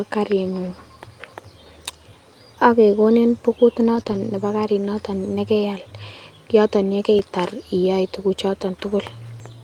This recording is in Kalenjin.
karing'ung ak kegonin bukut noton nebo karinoto nekeal yoton ye kaitar iyoe tuguchoton tugul.